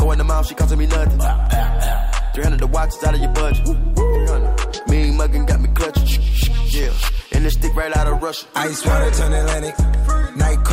go in the mouth, she costing me nothing. 300 the watch is out of your budget. Mean mugging got me clutching. Yeah, and this stick right out of Russia. Ice water turn Atlantic. Night